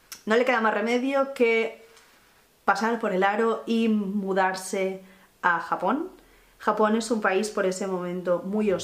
no le queda más remedio que pasar por el aro y mudarse a Japón, Japón es un país por ese momento muy